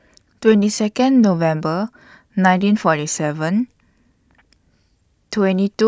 twenty Second November nineteen forty seven twenty two